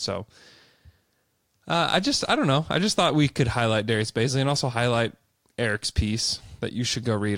so uh, I just, I don't know. I just thought we could highlight Darius Bazley and also highlight Eric's piece that you should go read